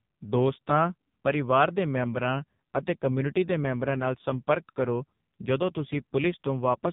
ਦੋਸਤਾਂ, ਪਰਿਵਾਰ ਦੇ ਮੈਂਬਰਾਂ ਅਤੇ ਕਮਿਊਨਿਟੀ ਦੇ ਮੈਂਬਰਾਂ ਨਾਲ ਸੰਪਰਕ ਕਰੋ ਜਦੋਂ ਤੁਸੀਂ ਪੁਲਿਸ ਤੋਂ ਵਾਪਸ